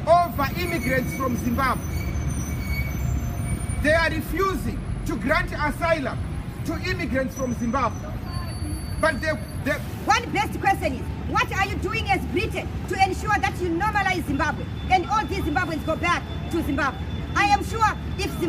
over immigrants from Zimbabwe. They are refusing to grant asylum to immigrants from Zimbabwe. But the, the one best question is, what are you doing as Britain to ensure that you normalize Zimbabwe and all these Zimbabweans go back to Zimbabwe? I am sure if